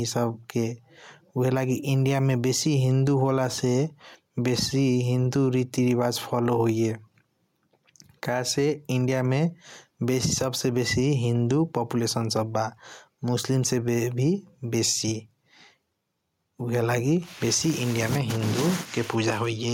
ए सब के उहे लागि इंडिया मे बेसी हिन्दू हॉल से बेसी हिन्दू रीति रिवाज फॉलो होइया कहेसे इंडिया सब से बेसी हिन्दू । पाप्यलैशन सब बा मुसलिम सब से वी बेसी ऊहएलगी बेसी इंडिया मे हिन्दू के पूजा होइया